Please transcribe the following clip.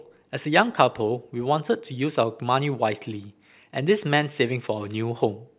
as a young couple we wanted to use our money wisely and this meant saving for our new home